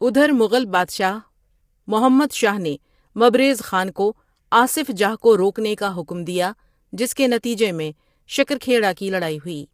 ادھر مغل بادشاہ محمد شاہ نے مبریز خان کو آصف جاہ کو روکنے کا حکم دیا جس کے نتیجہ میں شکر کھیڑا کی لڑائی ہوئی ۔